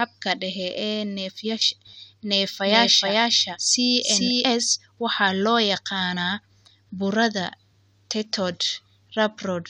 habka dhexe ee neerfayaasha (CNS) waxaa loo yaqaannaa burada teratoid rhabdoid